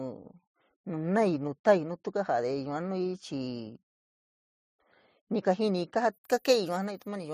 nu naii, nu taii nutu kajade yua nui chii ni kajini kaja ka keii yua jenai sus mani